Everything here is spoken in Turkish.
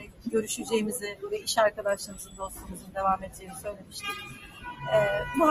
görüşeceğimizi ve iş arkadaşlarımızın, dostluğumuzun devam edeceğini söylemiştik. E, bu